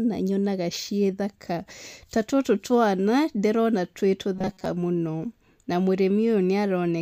na nyonaga ciĩ thaka. Ta tũtũ twana, ndĩrona twĩ tũthaka mũno. Na mũrĩmi ũyũ nĩaroneka